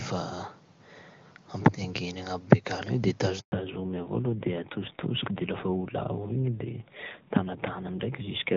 fa ampitaingena agnabo bekany eo i, de tazotazomy avao aloha, de atositosiky, de lafa ho lavo igny i de tanatana ndraiky jusk'